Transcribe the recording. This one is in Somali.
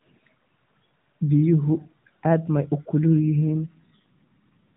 Biyuhu aad ma u kulul yihiin?